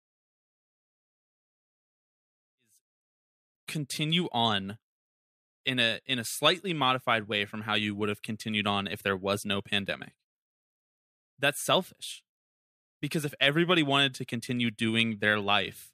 if what you want to do is continue on in a in a slightly modified way from how you would have continued on if there was no pandemic. That's selfish. Because if everybody wanted to continue doing their life